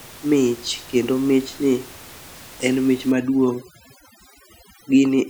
mich kendo mich ni en mich maduong'. Gini